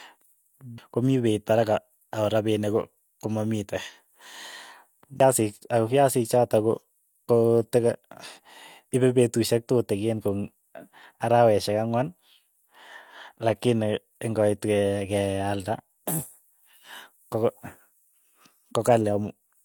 komii peit parak a ako rapinik ko komamite, fiasiik ako fiasiik chotok ko- ko te ipe petushek tutikin ko araweshek ang'wan lakini ing'oit ke- ke alda ko kokali amu